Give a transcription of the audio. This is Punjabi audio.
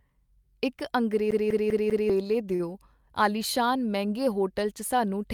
ਇੱਕ ਅੰਗਰੇਜ਼ਾਂ ਵੇਲੇ ਦਿਓ ਆਲੀਸ਼ਾਨ ਮਹਿੰਗੇ ਹੋਟਲ ਚ ਸਾਨੂੰ